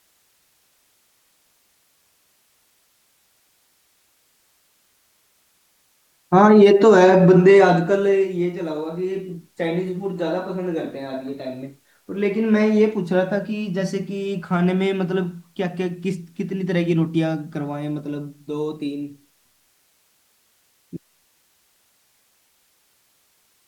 हाँ ये तो है बंदे आजकल ये चला हुआ कि चाइनीज फूड ज्यादा पसंद करते हैं आज के टाइम में और लेकिन मैं ये पूछ रहा था कि जैसे कि खाने में मतलब क्या क्या किस कितनी तरह की रोटियां करवाएं मतलब दो तीन